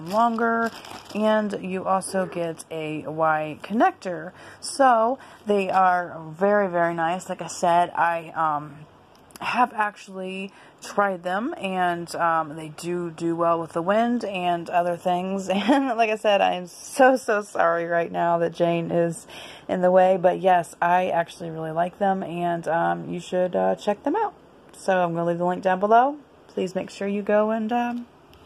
longer, and you also get a Y connector. So they are very, very nice. Like I said, I um, have actually tried them and um, they do do well with the wind and other things and like i said i'm so so sorry right now that jane is in the way but yes i actually really like them and um, you should uh, check them out so i'm going to leave the link down below please make sure you go and um,